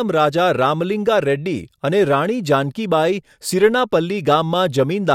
રાજા રામલિંગા રેડ્ડી અને રાણી જાનકી બાઇ સિરનાપલ્લી ગામમાં જમીનદારો